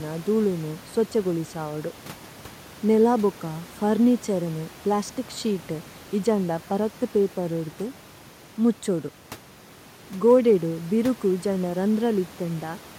ധുലുനു സ്വഛഗുലിസാവുദു। നേലബുക ഫുര്നിതുരേനു പ്ലസ്തിക് ശീതു ഇജന്ദ പരഥു പേഇപരു ഏദു, മുഛോദു। ഗോദേദു ബിരുകു ഇജന്ദ രന്രലിഥു ന്ദ,